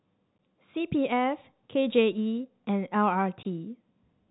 C P F K J E and L R T